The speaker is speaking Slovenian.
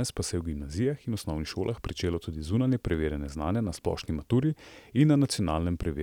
pa se je v gimnazijah in osnovnih šolah pričelo tudi zunanje preverjanje znanja, na splošni maturi in na nacionalnem